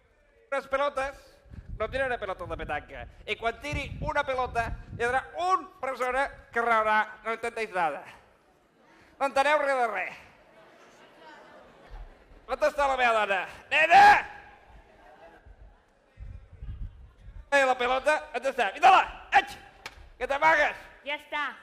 unes pelotes no tira una pelota de petanca. I quan tiri una pelota, hi haurà un persona que raurà, no entendeix nada. No enteneu res de res. On està la meva dona? Nena! la pelota et està. Mira-la! Eix! Que t'amagues! Ja està.